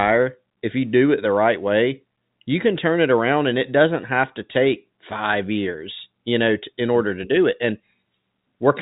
hire, if you do it the right way, you can turn it around and it doesn't have to take five years, you know, to, in order to do it. And we're